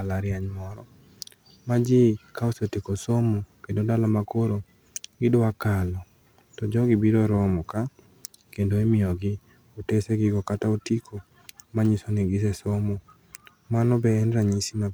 mbalariany moro ma jii kaosetieko somo kendo ndalo makoro idwakalo to jogi biro romo ka kendo imiogi otesegigo kata otiko manyisoni gisesomo. Mano be en ranyisi ma